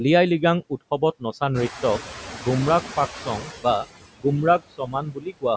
আলি আই লৃগাং উৎসৱত নচা নৃত্যক গুমৰাগ্ পাকচং বা গুমৰাগ চঃমান বুলি কোৱা